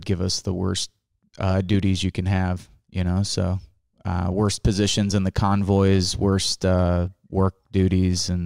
give us the worst uh, duties you can have, you know. So uh, worst positions in the convoys, worst uh, work duties,